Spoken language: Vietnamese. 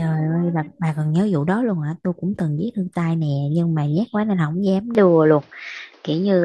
Trời ơi, bà, bà còn nhớ vụ đó luôn hả? Tôi cũng từng viết thư tay nè, nhưng mà nhát quá nên không dám đưa luôn. Kiểu như